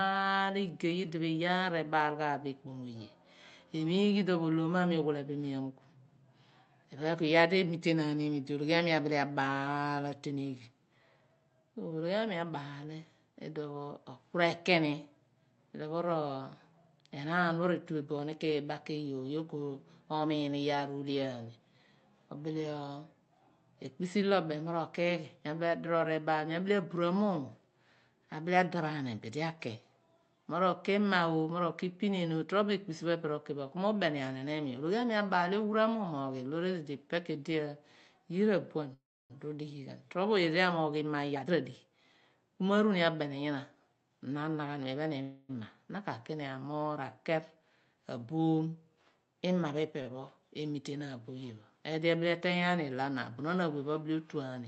abaal li igey idipho iyaar rebaal gham bo ekpom oye. Emugb iduon olom mo aami uwile bo iimi amugh iphen ku iyaar di imitenaan iimi di ologhi aami abile abaal li idum pho oh re ki ni, uduon pho enaan pho rdtue bo ni kiibaki iyoor yoor ro male aghan bo ko omun iyaar ohle aani. Obile ekpisi di ibem mo rokiighi mem di adihroor abaal mi abora muum abile adaph aani buli aki. Mo ro ki ima ooh mo pinieeny ooh, torobo ekpisi lo ro ki bu ku mu ubem aani mo imi ologhi aami abaal li owara amuum oghi losi eg di ipe ku idi uira abuan rodighi ghan. Torobo oye di amoogh iyaar lo radighi ku ma beni aani nyina ku na anaghan mo iphem ima pho ipe phe emirenaan bo oye pho eedi ebile ereeny aani elo ana abunon, awe abile otu aani